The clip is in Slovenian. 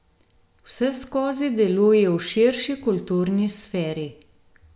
Vseskozi deluje v širši kulturni sferi.